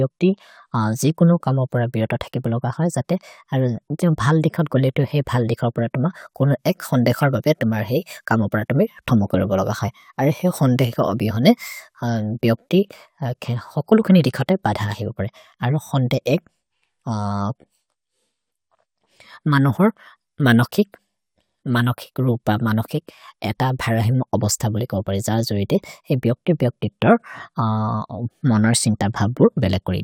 बियक्ति, जिकोनो कमो प्रए, बियत तकिले बोल्, जते, अलो हे भाल् दिखोत् गोले तो हे भाल् दिखोत् प्रए तो म। कोनो एक् होन्दे खर् गोले तो म, हे कमो प्रए तो म गोले बोल्, अलो हे होन्दे क ओबि होने, बियक्ति। होकोलुक्ने दिखोत्, बधर् हे बोल्, अलो होन्दे एक् मनोर्, मनोकिक्, मनोकिक्, होकोलुक्ने दिखोत्, बधर् हे बोल्, अलो हे, बियक्ति, बियक्ति दो, मनोर्, सिन्तभ बोल्।